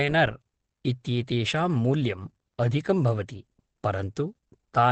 container इत्येतेषां मूल्यं अधिकं भवति, परन्तु